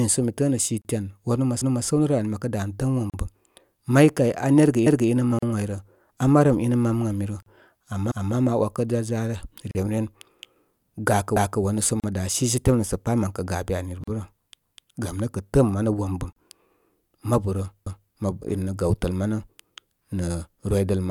Niisə mi təə nə site an, wanu mə səw nə rə ani mə kə danə təəm wom bəm, may kay aa nergə inə mawən ay rə, da marəm inə mam ən am rə, ama ma yonkə dá za da remren gakə wasə ma dá sisə temlə sə pá mən kə ga be ani bə rə. Gamnə kə təəm manə wombəm. Mabu rə mə nə gawtəl manə nə rwidəl